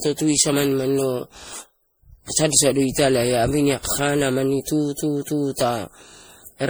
tuisamani, sadosado italae abinia kakanai mani tutututa